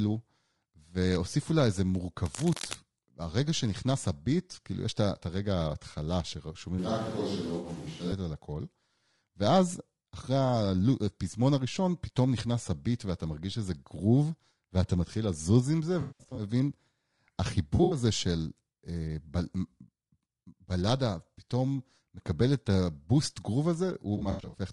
והוסיפו לה איזו מורכבות הרגע שנכנס הביט, כאילו יש את הרגע ההתחלה, ששומעים רק את הקול של לורן והוא משתלט על הקול, ואז אחרי הפזמון הראשון, פתאום נכנס הביט ואתה מרגיש איזה גרוב, ואתה מתחיל לזוז עם זה, ואז אתה מבין, החיבור הזה של אה, בל, בלדה פתאום מקבל את הבוסט גרוב הזה, הוא מה שהופך